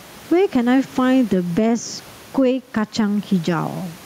where can I find the best Kuih Kacang hijau